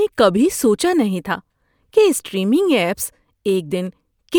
کبھی سوچا نہیں تھا کہ اسٹریمنگ ایپس ایک دن